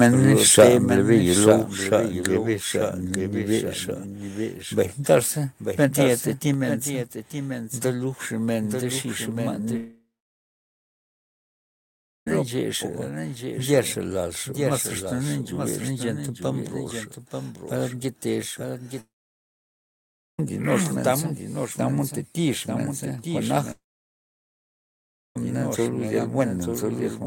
ryote mena xa mblabe yolou' xa nlyable xa nyabe xa, mbay ndaxza benta ya tati mena nde lujxa mena nde xixa ma'n nchexa ndyaxa laz xa, mas asta na nchobe na nchenta po broxa palad nketexa linuxa men za tamod ntatixa men za jwa'na men za nzo lud yal buena nzo lud jwa'n